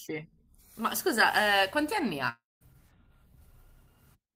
Ma scusa, eh, quanti anni hai?